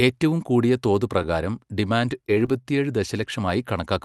ഏറ്റവും കൂടിയ തോത് പ്രകാരം ഡിമാൻഡ് എഴുപത്തിയേഴ് ദശലക്ഷമായി കണക്കാക്കപ്പെടുന്നു.